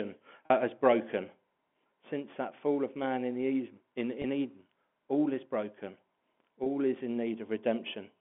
uh, has broken. Since that fall of man in, Eden, in, in Eden, all is broken, all is in need of redemption.